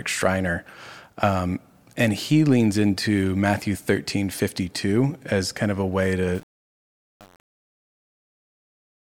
Schreiner. Um, and he leans into Matthew 13, 52 as kind of a way to um, and he's borrowing this from